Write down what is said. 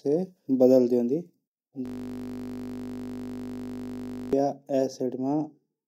से बदद दींदी। या एसिड मा